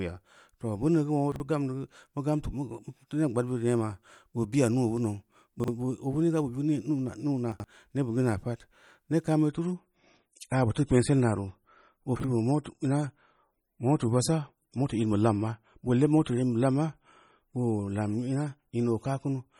beya, foo beuneu muongna buteu gammi geu. Nu gam mufeu neb gbad bid nuema boo bi’ a nuu bu nou ohina geu nuu-naa nengn pad neb kaamu bid turu aa buteu kpengsil naa roo, bro pi’ bu moto basa, motor in beu luuma, boo leb moto in beu lamma boo lam ina, oo ka’ kumu,